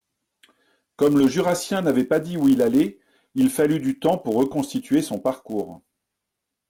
Comme le Jurassien n’avait pas dit où il allait, il a fallu du temps pour reconstituer son parcours.